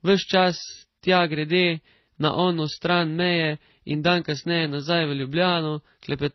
In ves čas, tja grede, na ono stran meje, in dan kasneje nazaj v Ljubljano,